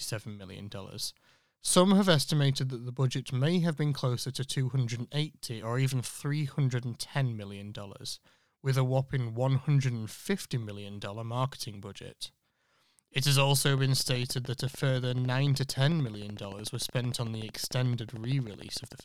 million, some have estimated that the budget may have been closer to 280 or even 310 million dollars, with a whopping $150 million marketing budget. It has also been stated that a further 9 to 10 million dollars was spent on the extended re-release of the